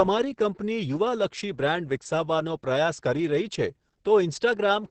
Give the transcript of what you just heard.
તમારી કંપની યુવા લક્ષી બ્રાન્ડ વિકસાવવાનો પ્રયાસ કરી રહી છે, તો ઇન્સ્ટાગ્રામ